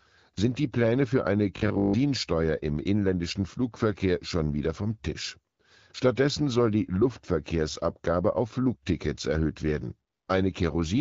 sind die Pläne für eine Kerosinsteuer im inländischen Flugverkehr schon wieder vom Tisch. Stattdessen soll die Luftverkehrsabgabe auf Flugtickets erhöht werden. Eine Kerosinsteuer